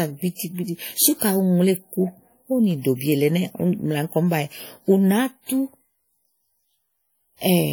gbidigbidi sú kàyi ùŋle kùu ówò nìɖòbi èle ún mla ni kɔ bae ù nàá tú